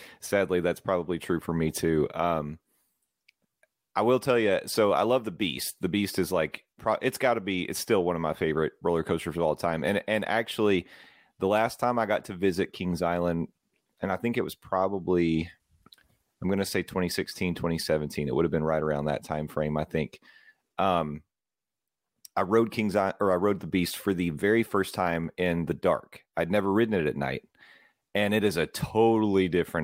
sadly, that's probably true for me too. Um, I will tell you. So I love the Beast. The Beast is like pro, it's got to be. It's still one of my favorite roller coasters of all time. And and actually, the last time I got to visit Kings Island, and I think it was probably. I'm going to say 2016, 2017. It would have been right around that time frame, I think. Um, I rode King's I- or I rode the Beast for the very first time in the dark. I'd never ridden it at night, and it is a totally different